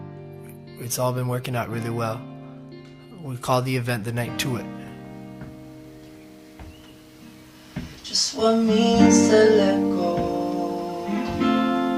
It's all been working out really well. We call the event the Night Toit. Just one means to let go.